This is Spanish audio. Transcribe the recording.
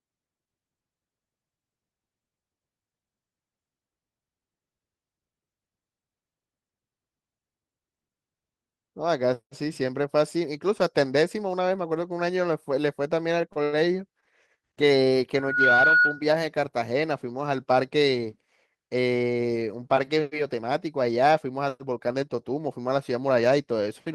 No, acá sí, siempre fue así. Incluso hasta en décimo, una vez me acuerdo que un año le fue, le fue también al colegio, que, que nos llevaron por un viaje a Cartagena, fuimos al parque, eh, un parque biotemático allá, fuimos al volcán del Totumo, fuimos a la ciudad murallada y todo eso, y